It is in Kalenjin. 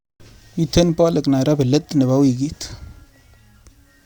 Miite bolik Nairobi let nebo wikit.